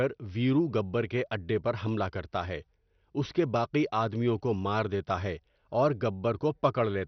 ویرو گبر کے اڈے پر حملہ کرتا ہے، اس کے باقی آدمیوں کو مار دیتا ہے، اور گبر کو پکڑ لیتا